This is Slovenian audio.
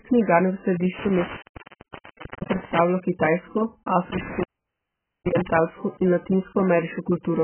knjigarn v središču predstavilo kitajsko, afriško, orientalsko in latinskoameriško kulturo.